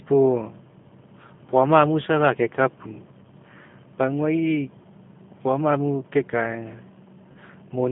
puo foama amu safa akekapuga paguai foama amu kekaega moni